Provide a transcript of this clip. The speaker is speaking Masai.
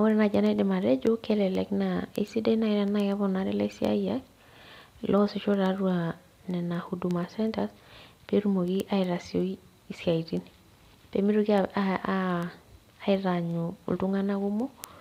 ore naai enaidim atejo naa kelelek naa aisidai naai tenaa keponari ilasiayiak loasisho tiatua nena Huduma centers peetumoki aitasioi isiatin, peetoki aitaanyu iltunganak kumok